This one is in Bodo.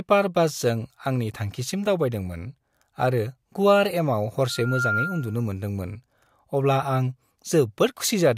स्लिपार बासजों आंनि थांखिसिम दावबायदोंमोन आरो गुवार एमाव हरसे मोजाङै उन्दुनो मोनदोंमोन, अब्ला आं जोबोद खुसि